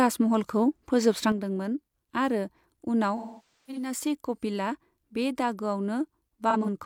राजमहलखौ फोजोबस्रांदोंमोन आरो उनाव सन्यासि कपिलआ बे दागोआवनो वामनखौ